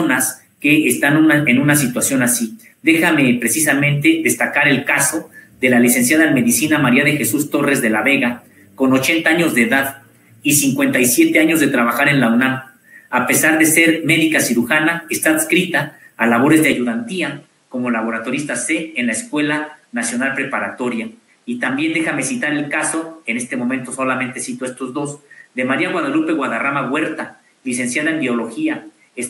personas que están en una situación así. Déjame precisamente destacar el caso de la licenciada en medicina María de Jesús Torres de la Vega, con 80 años de edad y 57 años de trabajar en la UNAM. A pesar de ser médica cirujana, está adscrita a labores de ayudantía como laboratorista C en la Escuela Nacional Preparatoria. Y también déjame citar el caso, en este momento solamente cito estos dos, de María Guadalupe Guadarrama Huerta, licenciada en biología,